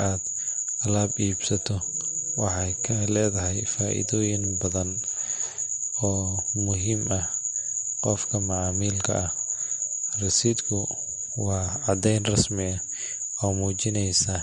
waxeey ledahay faaidoyin badan, waa cadeen rasmi ah oo mujineyso